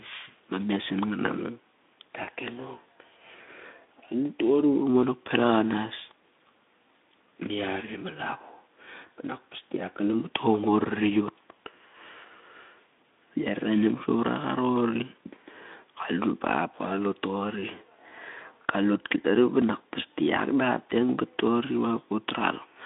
me mesan ngana ma kiak e nong. Ngu monak beraq anas nguana yare ma lavo bonak vas diak galam mut toqori qa rarat ut. Yone ra nam savar aqa roqori. Qalut bap ba qalut toqori. Kalut gal kiane banak pas di ak nak. Kat naing bat toqori va gat